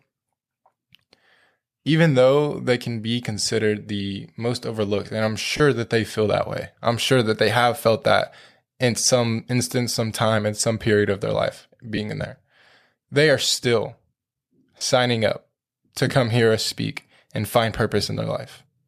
even though they can be considered the most overlooked, and I'm sure that they feel that way. I'm sure that they have felt that in some instance, some time, in some period of their life being in there. They are still signing up to come hear us speak and find purpose in their life.